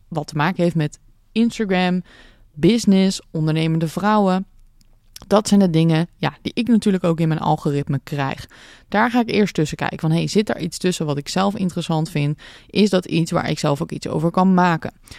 wat te maken heeft met Instagram, business, ondernemende vrouwen. Dat zijn de dingen ja, die ik natuurlijk ook in mijn algoritme krijg. Daar ga ik eerst tussen kijken. Van, hey, zit daar iets tussen wat ik zelf interessant vind? Is dat iets waar ik zelf ook iets over kan maken?